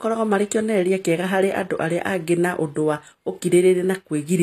makoragwo marĩ kĩonereria kĩega harĩ andũ arĩa angĩ na ũndũ wa ũkirĩrĩria na